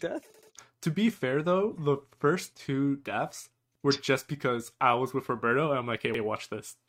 death? To be fair, though, the first two deaths were just because I was with Roberto and I'm like, hey, watch this.